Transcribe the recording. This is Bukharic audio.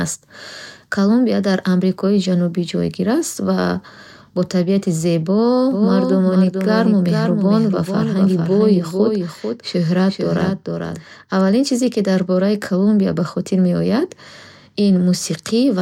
аст. Колумбия дар Амрикои Ҷанубӣ ҷойгир аст ва бо табиати зебо, мардумони гарму меҳрубон ва фарҳанги бойи худ шӯҳрат дорад. Аввалин чизе, ки дар бораи Колумбия ба хотир меояд ин мусиқӣ ва